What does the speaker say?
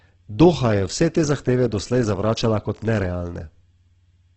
Doha je vse te zahteve doslej zavračala kot nerealne.